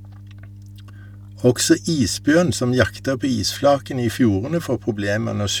Også isbjørn som jakter på isflakene i fjordene får problemer når